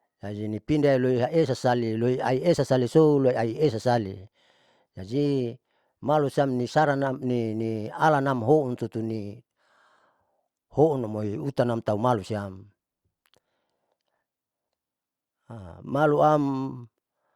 jadi nipinda loiesa sali loiali esa saliso loiasi esa sali jadi malusiam nisaranam ni alanam hopun tutuni houn amoy hutanam tau malusiam maluam